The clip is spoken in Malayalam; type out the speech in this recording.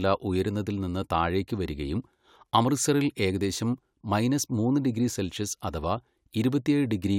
ഉയരുന്നതിൽ നിന്ന് താഴേക്ക് വരികയും അമൃത്സറിൽ ഏകദേശം മൈനസ് മൂന്ന് ഡിഗ്രി സെൽഷ്യസ് അഥവാ ഇരുപത്തിയേഴ് ഡിഗ്രി